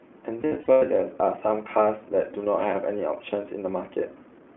and that's why there are some cars that do not have any options in the market